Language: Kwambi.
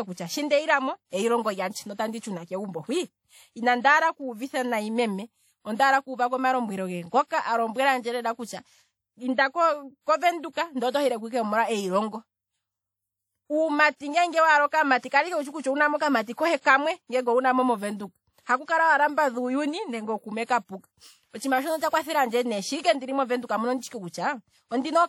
kutya sho ndiilamo eyilongo lyandje no tandi tshuna kegumbo hwii, inandi hala kuuvitha nayi meme, ondala kuuvako omalombwelo ge ngoka alombwelandje kutya inda kovenduka ndele oto hileko eyilongo, uumati ngele owuna kala ike wutshi kutya owuna okamati kohe kamwe ngeenge owuna mo movenduka, haku kala wa lamba dhuuyuni nenge ookume ya puka, otshiima shono otsha kwathelandje ike nokutya, shaa ndili movenduka muka, ondina